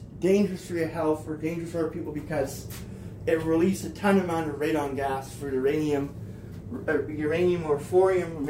dangerous for your health or dangerous for other people because it releases a ton amount of radon gas for uranium uh, uranium or thorium